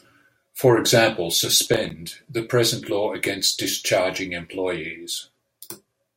For example, suspend ... the present law against discharging employees.